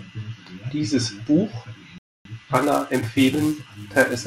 Dieses Buch Anna empfehlen, per